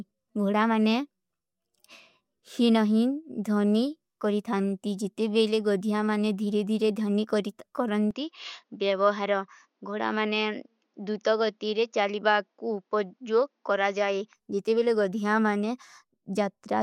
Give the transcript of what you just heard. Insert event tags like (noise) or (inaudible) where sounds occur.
ଗୁରା (hesitation) ମାନଂଗ ହିନହିନ (hesitation) ଧନୀ କରିଥାନତୀ ଜିତେ ବେଲେ ଗୋଧିଯା ମାନଂଗ ଧୀରେ ଧୀରେ ଧନୀ କରିଥାନତୀ ବେଵହାରା। ଗୁରା ମାନଂଗ ଦୂତା ଗତୀରେ ଚାଲୀ ବାଗ କୁ ଉପଜ୍ଞୋ କରା ଜାଈ। ଜିତେ ବେଲେ ଗୋଧିଯା ମାନଂଗ ଜାତ୍ରା,